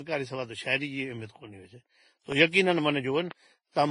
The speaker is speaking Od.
شاعری سوا فنکاری کونی یقینن منیں